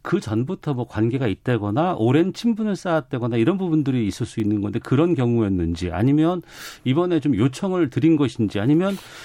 그 전부터 뭐 관계가 있다거나 오랜 친분을 쌓았다거나 이런 부분들이 있을 수 있는 건데 그런 경우였는지 아니면 이번에 좀 요청을 드린 것인지 아니면